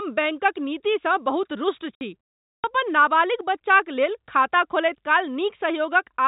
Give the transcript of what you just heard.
बैंकक नीतिसँ बहुत रुष्ट छी। अपन नाबालिग बच्चाक लेल खाता खोलैत काल नीक सहयोगक